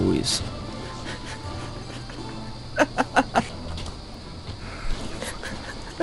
is.